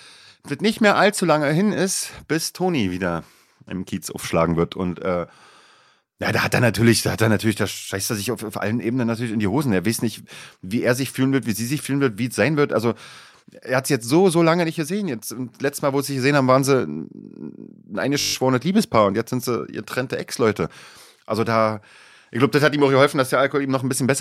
das nicht mehr allzu lange hin ist, bis Toni wieder im Kiez aufschlagen wird. Und äh, ja, da hat er natürlich, da hat er natürlich, da scheißt er sich auf, auf allen Ebenen natürlich in die Hosen. Er weiß nicht, wie er sich fühlen wird, wie sie sich fühlen wird, wie es sein wird. Also er hat es jetzt so, so lange nicht gesehen. Jetzt, und letztes Mal, wo sie sich gesehen haben, waren sie ein eingeschworenes Liebespaar und jetzt sind sie ihr trennte Ex-Leute. Also da, ich glaube, das hat ihm auch geholfen, dass der Alkohol ihm noch ein bisschen besser